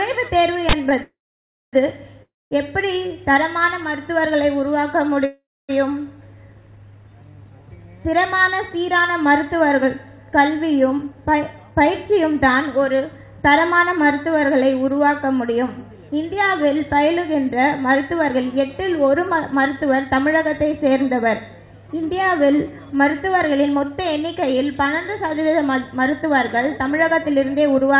நுழைவுத் தேர்வு என்பது எப்படி தரமான மருத்துவர்களை உருவாக்க முடியும் திறமான சீரான மருத்துவர்கள் கல்வியும் பயிற்சியும் தான் ஒரு தரமான மருத்துவர்களை உருவாக்க முடியும் இந்தியாவில் பயிலுகின்ற மருத்துவர்கள் எட்டில் ஒரு மருத்துவர் தமிழகத்தை சேர்ந்தவர் இந்தியாவில் மருத்துவர்களின் மொத்த எண்ணிக்கையில் பன்னெண்டு சதவீத மருத்துவர்கள் தமிழகத்திலிருந்தே